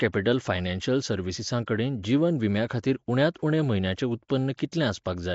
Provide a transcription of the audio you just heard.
Capital financial सर्विसीसां कडेन जिवन विम्या खातीर उण्यांत उणें म्हयन्याचें उत्पन्न कितलें आसपाक जाय?